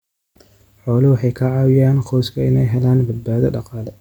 Xooluhu waxay ka caawiyaan qoyska inay helaan badbaado dhaqaale.